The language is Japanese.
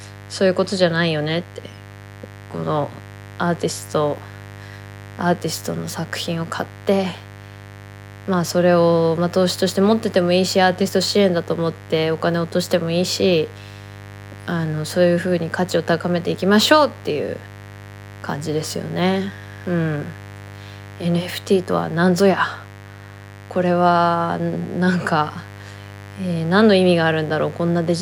そういうことじゃないよねって。このアーティスト、アーティストの作品を買って、まあそれを、まあ投資として持っててもいいし、アーティスト支援だと思ってお金落としてもいいし、あの、そういうふうに価値を高めていきましょうっていう感じですよね。うん。NFT とは何ぞや。これは、なんか、えー、何の意味があるんだろう。こんなデ